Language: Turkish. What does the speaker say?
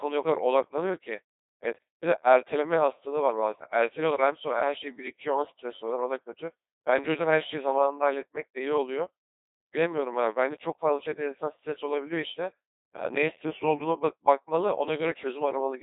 konuya o kadar odaklanıyor ki. Evet. Bir de erteleme hastalığı var bazen. Erteliyorlar abi sonra her şey birikiyor ona stres oluyorlar. O da kötü. Bence o yüzden her şeyi zamanında halletmek de iyi oluyor. Bilemiyorum abi. Bence çok fazla şeyden insan stres olabiliyor işte. Ya neye stres olduğuna bak bakmalı, ona göre çözüm aramalı